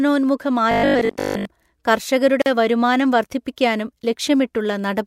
വികസനോാന്മുഖ മാറ്റം വരുത്താനും കര്ഷകരുടെ വരുമാനം വര്ദ്ധിപ്പിക്കാനും ലക്ഷ്യമിട്ടുള്ള